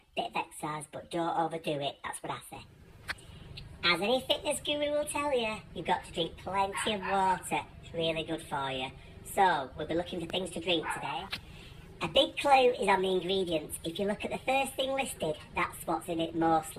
bit of exercise, but don't overdo it, that's what I say. As any fitness guru will tell you, you've got to drink plenty of water. It's really good for you. So, we'll be looking for things to drink today. A big clue is on the ingredients. If you look at the first thing listed, that's what's in it mostly.